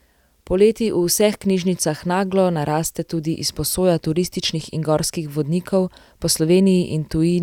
Poleti v vseh knjižnicah naglo naraste tudi izposoja turističnih in gorskih vodnikov po Sloveniji in tujini